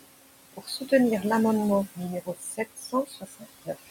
pour soutenir l’amendement numéro sept cent soixante-neuf.